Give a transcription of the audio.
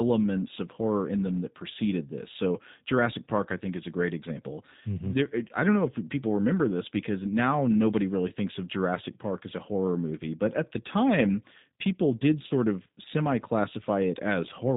elements of horror in them that preceded this. So Jurassic Park, I think, is a great example. Mm-hmm. There, I don't know if people remember this because now nobody really thinks of Jurassic Park as a horror movie, but at the time, people did sort of semi classify it as